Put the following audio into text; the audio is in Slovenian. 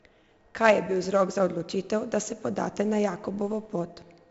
Kaj je bil vzrok za odločitev, da se podate na Jakobovo pot?